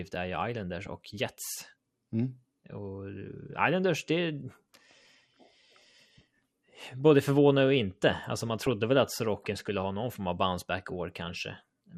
är ju Islanders och Jets. Mm. Och eh, Islanders, det är både förvånande och inte. Alltså man trodde väl att Sorokin skulle ha någon form av bounce back år kanske,